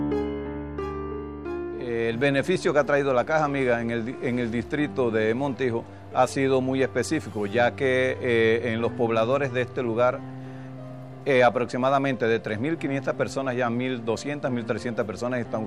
beneficio que ha traído la Caja Amiga en el, distrito de Montijo ha sido muy específico, ya que eh, en los pobladores de este lugar eh, aproximadamente de 3.500 personas, ya 1.200, 1.300 personas están